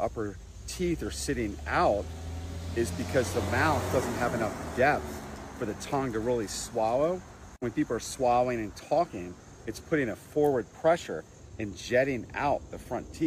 upper teeth are sitting out is because the mouth doesn't have enough depth for the tongue to really swallow. When people are swallowing and talking, it's putting a forward pressure and jetting out the front